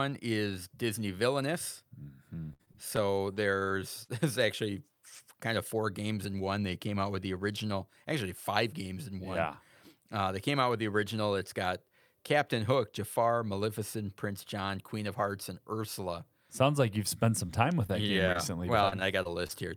one is Disney Villainous. Mm-hmm. So there's there's actually kind of four games in one. They came out with the original, actually five games in one. Yeah. Uh, they came out with the original. It's got Captain Hook, Jafar, Maleficent, Prince John, Queen of Hearts, and Ursula. Sounds like you've spent some time with that yeah. game recently. Well, and I got a list here